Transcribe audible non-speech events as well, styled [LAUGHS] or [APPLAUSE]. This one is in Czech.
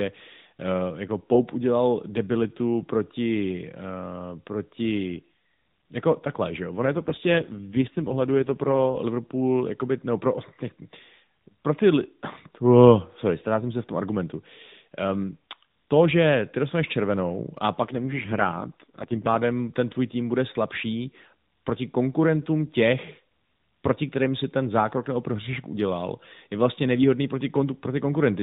eh, jako Pope udělal debilitu proti, eh, proti jako takhle, že jo. Ono je to prostě, v jistém ohledu je to pro Liverpool, jakoby, nebo pro, [LAUGHS] pro ty, oh, [LAUGHS] sorry, ztrácím se v tom argumentu. Um, to, že ty dostaneš červenou a pak nemůžeš hrát a tím pádem ten tvůj tým bude slabší proti konkurentům těch, proti kterým si ten zákrok nebo prohřešek udělal, je vlastně nevýhodný pro ty, pro ty konkurenty,